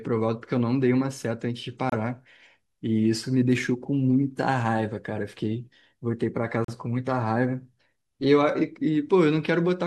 reprovado porque eu não dei uma seta antes de parar. E isso me deixou com muita raiva, cara. Eu Fiquei, voltei para casa com muita raiva. E, eu, e, e, pô, eu não quero botar